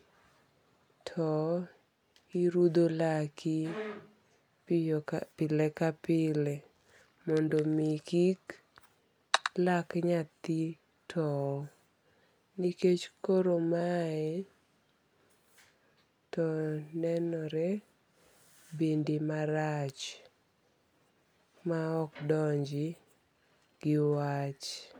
to irudho laki pile ka pile mondo mi kik lak nyathi tow. Nikech koro mae to nenore bende marach ma ok donji gi wach.